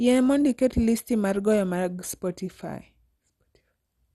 Yie mondo iket listi mar goyo mag spotify